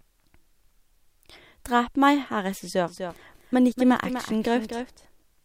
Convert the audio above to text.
Drep meg, herr regissør, men ikke med actiongraut.